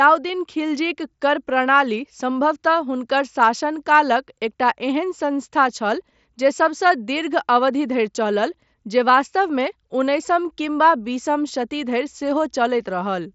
अलाउद्दीन खिलजीक कर प्रणाली, सम्भवतः हुनकर शासनकालक, एकटा एहन सङ्स्था छल, जे सबसँ दीर्घ अवधि धरि चलल, जे वास्तवमे उन्नैसम किम्बा बीसम शती धरि सेहो चलैत रहल।